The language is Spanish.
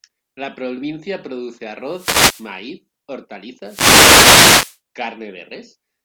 La provincia produce arroz, maíz, hortalizas, frutas, carne de res,